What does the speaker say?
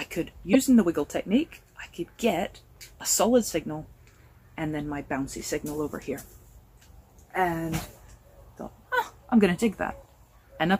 I could, using the wiggle technique, I could get a solid signal and then my bouncy signal over here. And thought, "Ah, I'm going to dig that. And up